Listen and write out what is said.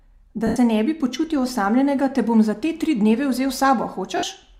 Da se ne bi počutil osamljenega, te bom za te tri dneve vzel s sabo, hočeš?